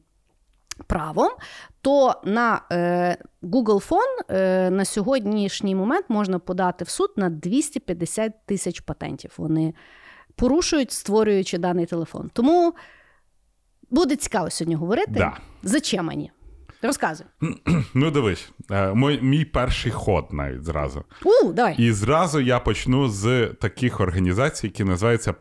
правом, то на е, Google Phone е, на сьогоднішній момент можна подати в суд на 250 тисяч патентів. Вони порушують, створюючи даний телефон. Тому буде цікаво сьогодні говорити. Да. Зачем мені? Розказуй. Ну, дивись, е, мій, мій перший ход навіть зразу. У, давай. І зразу я почну з таких організацій, які називаються